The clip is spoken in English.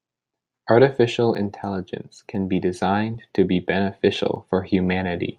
Artificial Intelligence can be designed to be beneficial for humanity.